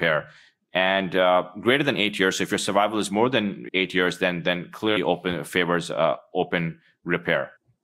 repair. And uh, greater than eight years, so if your survival is more than eight years, then then clearly open favors uh, open repair.